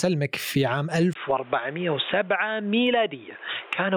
يسلمك في عام 1407 ميلاديه كانوا